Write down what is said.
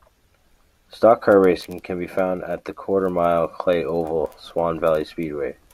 Stock car racing can be found at the quarter-mile clay oval Swan Valley Speedway.